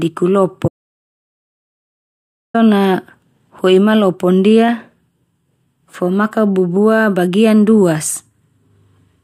diku lopo. so na hoi ma lopo ndia fo makabubua bagian duas